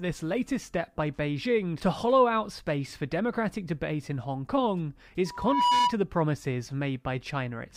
this latest step by Beijing to hollow out space for democratic debate in Hong Kong is contrary to the promises made by China